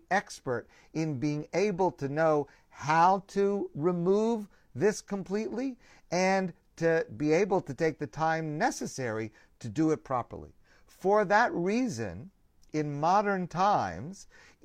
expert in being able to know how to remove this completely and to be able to take the time necessary to do it properly. For that reason, in modern times,